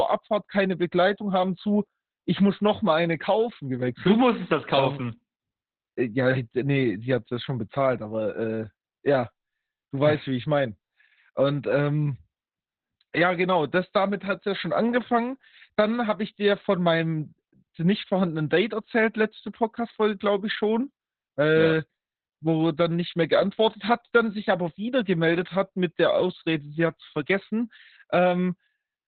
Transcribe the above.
Abfahrt keine Begleitung haben zu, ich muss noch mal eine kaufen gewechselt. Du musstest das ähm, kaufen. Ähm, ja, nee, sie hat das schon bezahlt, aber äh, ja, du weißt, wie ich meine. Und ähm, ja, genau, das damit hat es ja schon angefangen. Dann habe ich dir von meinem nicht vorhandenen Date erzählt, letzte Podcast-Folge, glaube ich, schon. Äh, ja wo dann nicht mehr geantwortet hat, dann sich aber wieder gemeldet hat mit der Ausrede, sie hat es vergessen, ähm,